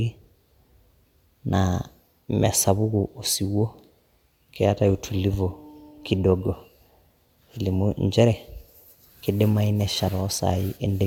naa mme sapuku osiwuo. keetae utulivu kidogo ekelimu nchere kidimayu nesha toosai enteipa,